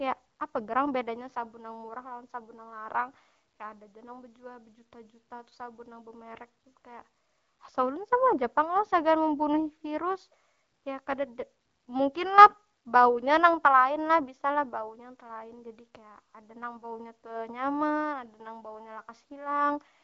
kaya, apa gerang bedanya sabun nang murah lawan sabun nang larang? Kaya ada ja nang bejual bejuta- juta tu sabun nang bemerek tu. Kaya, asa ulun tu sama aja pang lah sagan membunuh virus. Kaya kadeda, mungkin lah baunya nang telain lah bisa lah, baunya nang telain. Jadi kaya, ada nang baunya tenyaman, ada nang baunya lakas hilang.